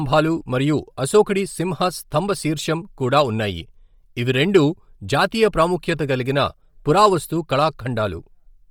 స్తంభాలు మరియు అశోకుడి సింహ స్థంభశీర్షం కూడా ఉన్నాయి, ఇవి రెండూ జాతీయ ప్రాముఖ్యత కలిగిన పురావస్తు కళాఖండాలు.